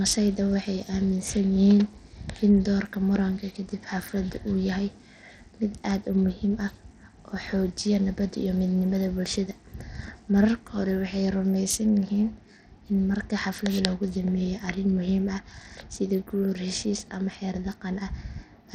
masaayda waxay aaminsan yihiin in doorka moranka kadib xafladda uu yahay mid aad u muhiim ah oo xoojiya nabadda iyo midnimada bulshada. Marka hore waxay rumeysan yihiin in marka xaflad lagu dhammeeyo arrin muhiim ah sida guur, heshiis ama xeer dhaqan